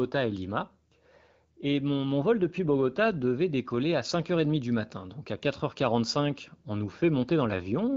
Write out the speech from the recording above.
et Lima, et mon, vol depuis Bogota devait décoller à 5h30 du matin. Donc à 4h45, on nous fait monter dans l'avion,